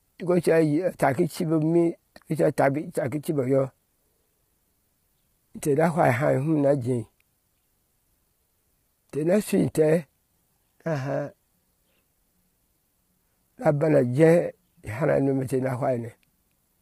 tuk ocui ataki cibi omi jee taki cibi yɔ inte na fwai hai hum na jee te na fwaine